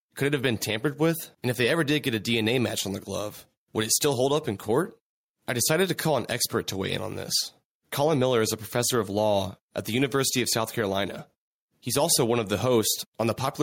Could it have been tampered with? And if they ever did get a DNA match on the glove, would it still hold up in court? I decided to call an expert to weigh in on this. Colin Miller is a professor of law at the University of South Carolina. He's also one of the hosts on the popular